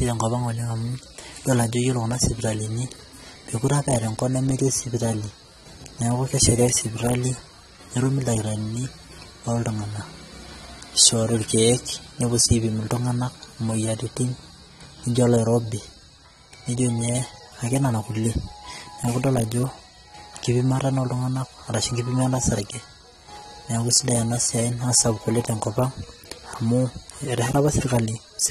tenkop aang amu idol ajo ore kuna sipitalini mekute apa eeta enkop nemetii sipitali neaku kesheti sipitali netumi ildakitarini oltunganak ishori irkiek nepuo si aipim ltunganak imoyiaritin nijo oloirobi nijo ny nona kulie neaku idol ajo enkipimata oltunganak ashu enkipimata osarge neaku sidai enasia na sapuk oleng tenkop aang amu etesheta apa serkali